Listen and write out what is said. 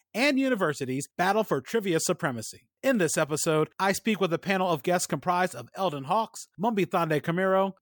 and universities battle for trivia supremacy. In this episode, I speak with a panel of guests comprised of Elden Hawkes, Mumbi Thandi-Kamiru,